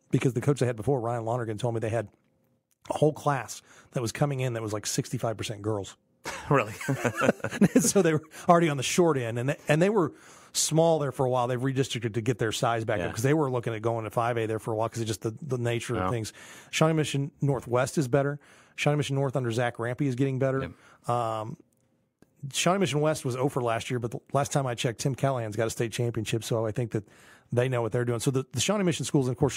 because the coach they had before, Ryan Lonergan, told me they had a whole class that was coming in that was like 65% girls. really? so they were already on the short end, and they, and they were small there for a while. They've redistricted to get their size back yeah. up because they were looking at going to five A there for a while because it's just the, the nature yeah. of things. Shawnee Mission Northwest is better. Shawnee Mission North under Zach Rampy is getting better. Um, Shawnee Mission West was over last year, but the last time I checked, Tim Callahan's got a state championship, so I think that they know what they're doing. So the, the Shawnee Mission schools and of course